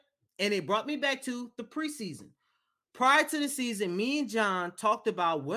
and it brought me back to the preseason prior to the season, me and John talked about